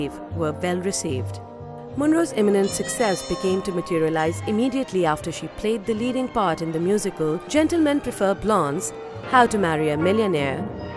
Eve were well received. Monroe's imminent success began to materialize immediately after she played the leading part in the musical Gentlemen Prefer Blondes, How to Marry a Millionaire,